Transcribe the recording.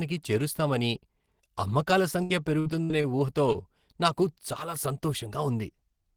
చేరుస్తామని, అమ్మకాల సంఖ్య పెరుగుతుందనే ఊహతో నాకు చాలా సంతోషంగా ఉంది.